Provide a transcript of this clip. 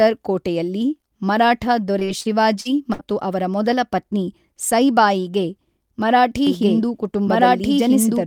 ಕೋಟೆಯಲ್ಲಿ ಮರಾಠ ದೊರೆ ಶಿವಾಜಿ ಮತ್ತು ಅವರ ಮೊದಲ ಪತ್ನಿ ಸೈಬಾಯಿಗೆ ಮರಾಠಿ ಹಿಂದೂ ಕುಟುಂಬದಲ್ಲಿ ಜನಿಸಿದರು,